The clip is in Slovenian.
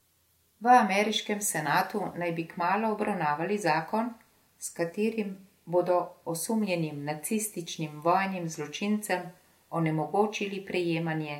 V ameriškem senatu naj bi kmalu obravnavali zakon, s katerim bodo osumljenim nacističnim vojnim zločincem onemogočili prejemanje